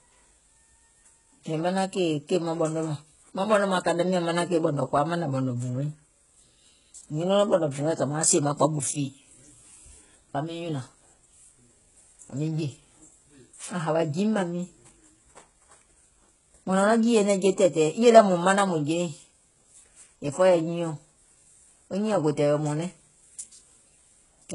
mìŋ manaŋ kèè maŋ ɓɔ̀nɔ mȧŋ, maŋ ɓɔ̀nɔ mȧŋ kàìŋ maŋ miȧŋ manaŋ kèè ɓɔ̀nɔ̀ kòa miŋ manȧŋ ɓɔ̀nɔ̀ bù wɛiŋ, mìŋ nyuno nɔŋ maŋ ɓɔ̀nɔ̀ bù wɛiŋ kɛ̀ maaŋ sìè maŋ kpamò fiìì, ka miŋ nyùnȧŋ ka miŋ jè, maŋ hȧwȧ jiim mȧŋ miiŋ. Mùŋ nɔ̀ŋ nɔŋ jììyè nɛ̀ŋje tɛ̀ɛ̀tɛ̀ɛ̀ yèɛ mùŋ manaŋ mùŋ jèiŋ, è fɔɔyɛ̀ nyiiɔ̀ŋ, wɔŋ nyiiɔ̀ŋ gò tɛ̀ɛ̀wɛ̀ mɔ̀ɔ̀nɛŋ, kɛ̀